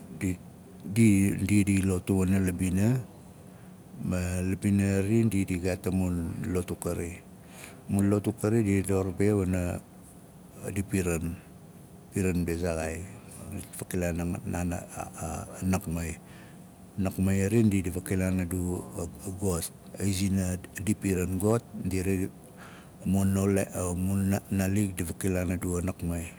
ndi- ndi i lotu wana la bina ma la bina ari ndi di gaat a mun lotu kari a mun lotu kari di dor be wana di piran piran be a zaxai dit fakilaan naan a- a- a nakmai nakmai xari ndi di vakilaan a du a ngot a izina a adi piran ngot ndi mun na- a nalik di vakilaan adu a nakmai.